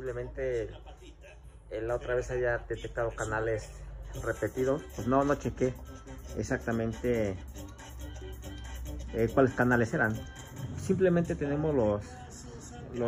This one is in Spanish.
posiblemente la otra vez haya detectado canales repetidos. Pues no, no chequé exactamente eh, cuáles canales eran. Simplemente tenemos los